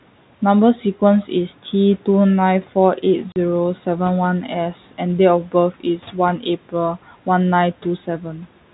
Number sequence IS T two nine four eight Zero seven one S and Date of birth IS one April one nine two seven